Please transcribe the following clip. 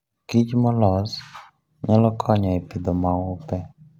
kich molos nyalo konyo e pidho maupe.